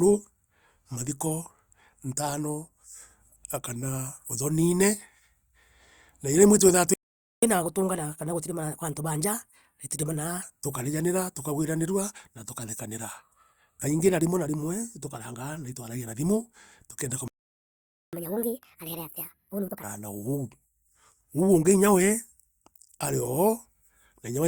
mathiko ntaano kana uthorine na irimwe twitharia twina utuuguna kana gutirimaa kua aantu ba nja tugatiriruana, tukavijanira, tukawiranivua, na tukathekanira kaingi na rimwe na rimwe itukaraugaa na ikwaragia na thimu tukienda kumenya uungi aveere atia. Oou nou tukuraa na oou ungi inya we arioo na inya we